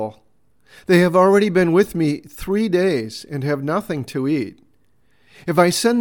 they have already been with me three days and have nothing to eat. If I send